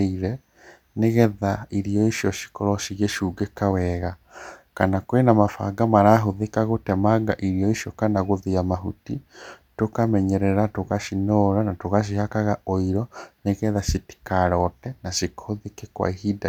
nĩgetha irio icio cikorwo cigĩcungĩka wega. Kana kwĩna mabanga marahũthĩka gũtemanga irio icio kana gũthĩa mahuti, tũkamenyerera, tũgacinora, na tũgacihakaga ũiro, nĩgetha citikarote, na cihũthĩke kwa ihinda